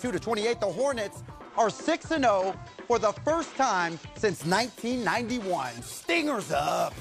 to 28. The Hornets are 6 0 for the first time since 1991. Stingers up.